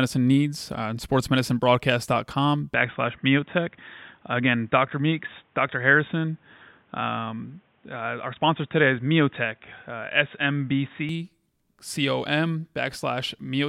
medicine needs uh, on sportsmedicinebroadcast.com backslash Miotech. Again, Dr. Meeks, Dr. Harrison. Um, uh, our sponsor today is Miotech, uh, SMBC com backslash